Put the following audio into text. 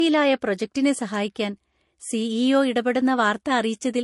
പ്രോജക്ടിനെ സഹായിക്കാൻ C. E. O ഇടപെടുന്ന വാർത്ത അറിയിച്ചതില്‍